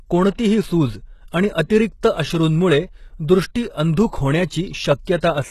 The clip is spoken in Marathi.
कोणतीही सूज आणि अतिरिक्त अश्रूंमुळे दृष्टी अंधुक होण्याची शक्यता